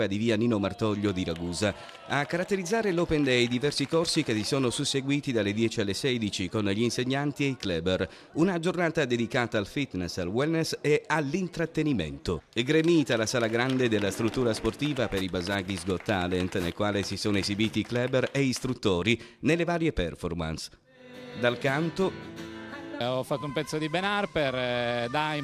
di via Nino Martoglio di Ragusa. A caratterizzare l'Open Day diversi corsi che si sono susseguiti dalle 10 alle 16 con gli insegnanti e i clubber. Una giornata dedicata al fitness, al wellness e all'intrattenimento. È gremita la sala grande della struttura sportiva per i Basaki Got Talent, nel quale si sono esibiti clubber e istruttori nelle varie performance. Dal canto eh, ho fatto un pezzo di Ben Harper, eh, Diamonds